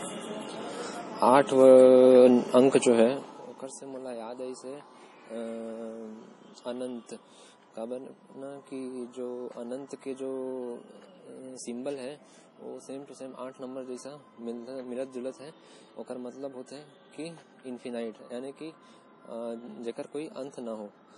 आठ स अनंत होयेल जो मोके समझ आयेल। अनंत ओला कहथे जेकर कोई अन्ते न है।